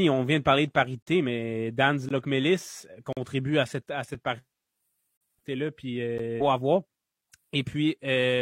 on vient de parler de parité, mais Dan Lokmelis contribue à cette, à cette parité-là, puis euh, faut avoir. Et puis, euh,